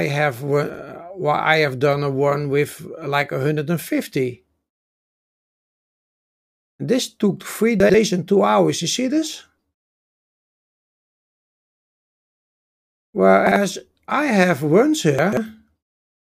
have while I have done a one with like 150? This took three days and two hours. You see this? Whereas I have runs here